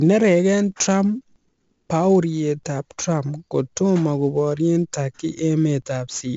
Kineregee Trump paruetab Trump Kotomo koborie Turkey emetab